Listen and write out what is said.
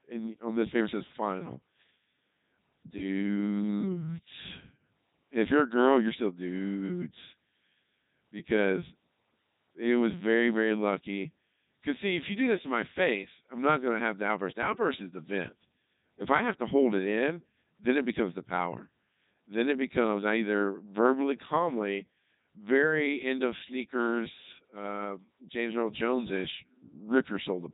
in on this paper says final. Dudes. And if you're a girl, you're still dudes. Because it was very, very lucky. Cause see, if you do this in my face, I'm not gonna have the outburst. The outburst is the vent. If I have to hold it in, then it becomes the power then it becomes I either verbally calmly, very end of sneakers, uh, James Earl Jones ish, rip your soul